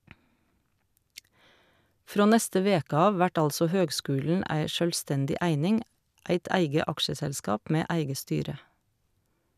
Frå neste veke av vert altså høgskulen ei sjølvstendig eining, eit eige aksjeselskap med eige styre.